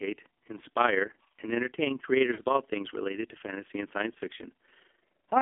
inspire, and entertain creators of all things related to fantasy and science fiction. Hi,